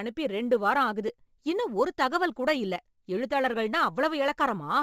அனுப்பி ரெண்டு வாரம் ஆகுது. இன்னும் ஒரு தகவல் கூட இல்ல! எழுத்தாளர்கள்னா அவ்வளவு இளக்காரமா?